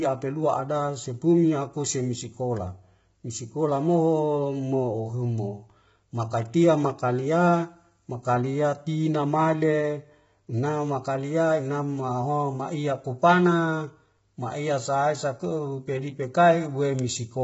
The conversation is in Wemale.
apelua ada sepunya akuse misikola misikola mo mo o humo makatia makalia makalia tina mai le na makalia inam'ma hohong maiya kupana maiya sae sake pedi pekai wei misikola